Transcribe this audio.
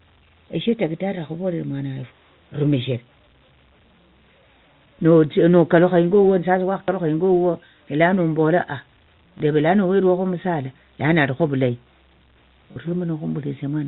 esahatakitari akhuvolere mwana wefu rumishira notsia nokalukha ingo huo ni sasa wakhakalukha ingo huo ni lano ovola leve lano huherwekho emisala lano alikho ovulehi orio muno okhumbulirisia mwana